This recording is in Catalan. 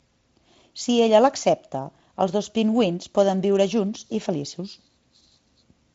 Si ella l'accepta, els dos pingüins poden viure junts i feliços.